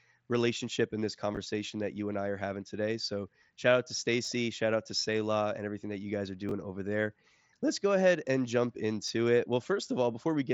relationship and this conversation that you and I are having today. So shout out to Stacy, shout out to Selah and everything that you guys are doing over there. Let's go ahead and jump into it. Well, first of all, before we get